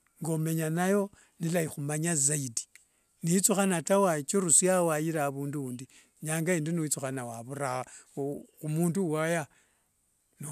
ngomenya nayo nilua ikhutambua zaidi niwithukhana wachirusiao waira avundu wundi, nyanga indi niwithukhana wavurao, khumundu uwayaa,